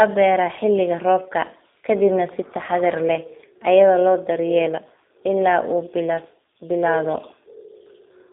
labeera waqtiga robka kadibna si taxadar leh lobero